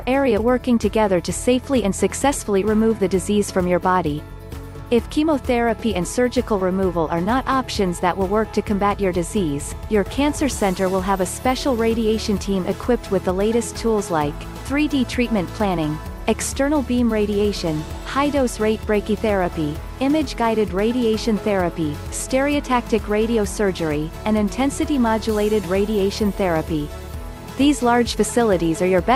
area working together to safely and successfully remove the disease from your body. If chemotherapy and surgical removal are not options that will work to combat your disease, your cancer center will have a special radiation team equipped with the latest tools like 3D treatment planning, external beam radiation, high-dose rate brachytherapy, image-guided radiation therapy, stereotactic radiosurgery, and intensity-modulated radiation therapy. These large facilities are your